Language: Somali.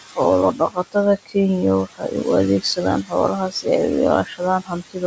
Xoolo-dhaqatada Kenya waxay u adeegsadaan xoolaha si ay u ilaashadaan hantidooda.